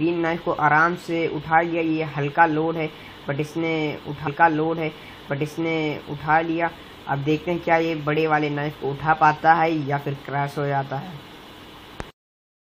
knife को आराम से उठा लिया ये हल्का लोड है बट इसने उठा लिया अब देखते हैं क्या ये बड़े वाले नाइफ को उठा पाता है या फिर क्रैश हो जाता है